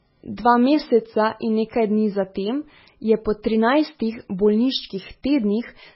Dva meseca in nekaj dni zatem je po trinajstih bolniških tednih